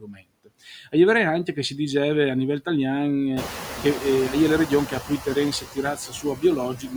argomento. Hai vero anche che si diceva a livello italiano eh, che eh, le regioni che ha più terreni se tirazza su a biologic,